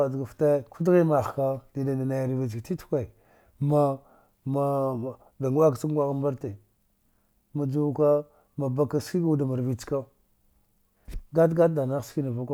gwajgafte ku dghi mah ka dida nai rvi shka itkwe ma mama da ngu'a chag ngu'agh mbarte ma juwa ka mabaka ski ga wud mrvichka ka gatagat danghes skina vukagh